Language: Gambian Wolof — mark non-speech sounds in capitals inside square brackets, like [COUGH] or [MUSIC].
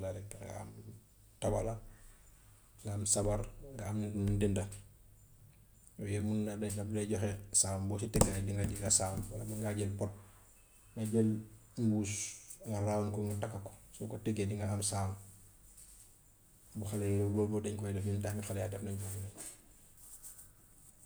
la rek. Dangay am tabala nga am sabar, nga am ndënda, yooyu yëpp mun na ne daf lay joxe sound boo si tëgg rek [NOISE] dinga dégga [NOISE] sound. Walla mun ngaa jël pot, nga jël mbuus nga round ko mu takk ko, soo ko tëggee dinga am sound, bu xale yi wë- wë- dañ koy def, ñun time yu xale ya def nañ ko ñun. [NOISE]